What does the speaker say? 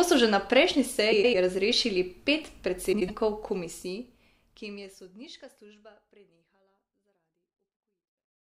so že na prejšnji seji razrešili pet predsednikov komisij, ki jim je sodniška služba prenehala zaradi upokojitve.